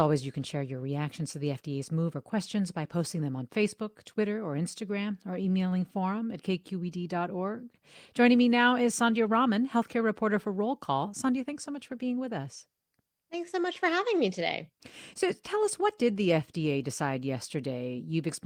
always, you can share your reactions to the FDA's move or questions by posting them on Facebook, Twitter, or Instagram, or emailing forum at kqed.org. Joining me now is Sandhya Raman, healthcare reporter for Roll Call. Sandhya, thanks so much for being with us. Thanks so much for having me today. So, tell us what did the FDA decide yesterday? You've